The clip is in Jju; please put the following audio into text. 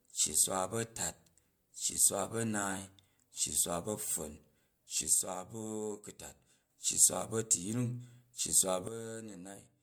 Cci swa bu̱ a̱tat, cci swa bu̱ a̱naai cci swa bu̱ a̱pffon, cci swa bu̱ a̱kutat, cci swa bu̱ a̱tuyring cci swa bu̱ a̱nunai,